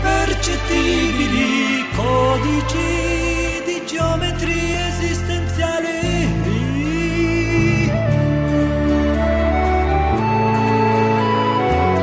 impercettibili con